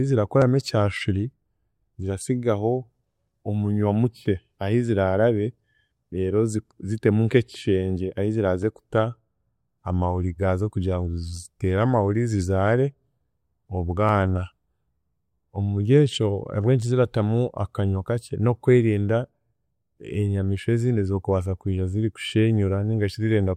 yi zirakoramu ekyashuri zirasigaho omunywa mukye ahiziraarabe reero zi- zitemu nk'ekishengye ahi ziraaze kuta amahuri gaazo kugira ngu ziteere amahuri zizaare obwana omuryekyo ahabw'enki zirataamu akanywa kakye. N’okwerinda enyamiishwa ezindi ez'okubaasa kwija zirikusheenyura ningashi zirenda